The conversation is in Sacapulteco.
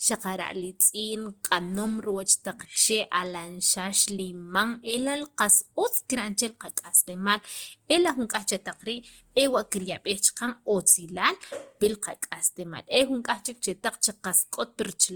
xaqara' li tz'iin, q'anoom riwach taq chee', alanxax, liman ela' qas otz kira'an che qak'aslemaal ela' jun k'ayj chetaq rii' ewa' kiryab'ej cheqan otzilaal pi qak'aslemaaal, e k'aj chek chetaq che k'ot pir